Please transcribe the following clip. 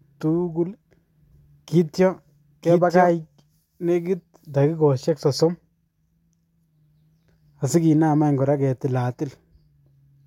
tugul kityo kepakach nekit takikosiek nekit sosom asikinam any kora ketilatil